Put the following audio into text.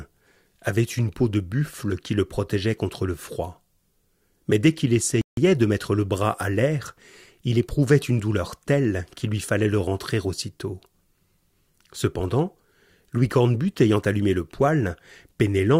avait une peau de buffle qui le protégeait contre le froid. Mais dès qu'il essayait de mettre le bras à l'air, il éprouvait une douleur telle qu'il lui fallait le rentrer aussitôt. Cependant, Louis Cornbut ayant allumé le poêle, Penellan,